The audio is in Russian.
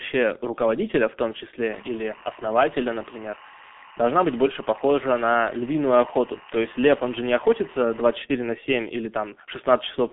вообще руководителя, в том числе, или основателя, например, должна быть больше похожа на львиную охоту. То есть лев, он же не охотится 24 на 7 или там 16 часов